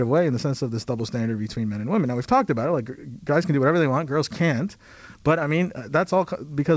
way in the sense of this double standard between men and women. Now we've talked about it; like guys can do whatever they want, girls can't. But I mean, uh, that's all because